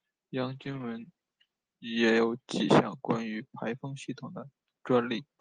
杨经文也有几项关于排风系统的专利